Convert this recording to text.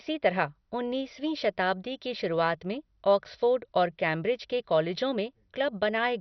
इसी तरह, उन्नीसवीं शताब्दी की शुरुआत में ऑक्सफोर्ड और कैम्ब्रिज के कॉलेजों में क्लब बनाए